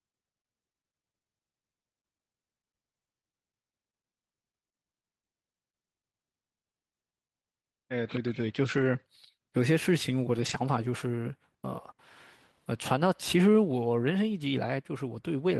哎，对对对，就是有些事情我的想法就是，呃呃，传到其实我人生一直以来就是我对未